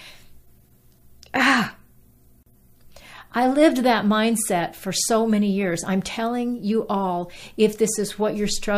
Ah. I lived that mindset for so many years. I'm telling you all, if this is what you're